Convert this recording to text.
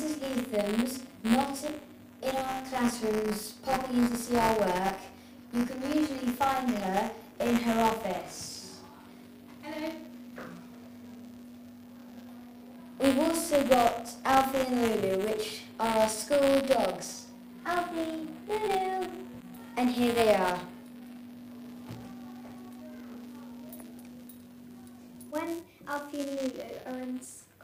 Leatham's not in our classrooms popping in to see our work, you can usually find her in her office. Hello. We've also got Alfie and Lulu, which are our school dogs. Alfie, Lulu. And here they are. When Alfie and Lulu are in school,